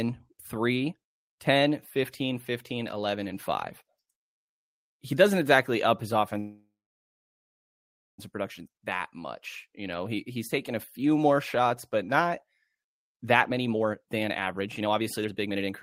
three, ten, fifteen, fifteen, eleven, 15, 15, 11, and five. He doesn't exactly up his offensive production that much. You know, he he's taken a few more shots, but not – that many more than average. You know, obviously there's a big minute increase,